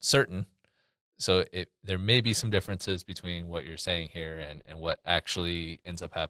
certain. So it, there may be some differences between what you're saying here and, and what actually ends up